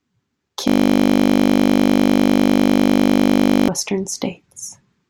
Kim western states.